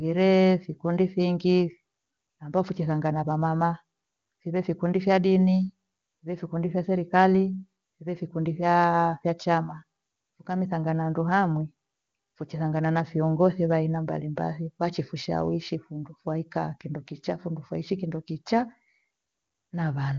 kweghire vikundi fingi ambafo ukichanga nabamama fire vikundi, vefikundi vya therikali, vefikundi vya- a vya chama. Ukamithanga na handu hamwi fuchihangana na viongothi vya aina mbalimbali vachikushawishi fundu faikaa kindo kichaa, fundu faichi kindo kichaa na vandu.